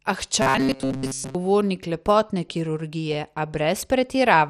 Ahčan je tudi zagovornik lepotne kirurgije, a brez pretiravanj.